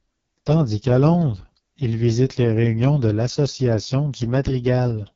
Tandis qu'à Londres, il visite les réunions de l'association du madrigal.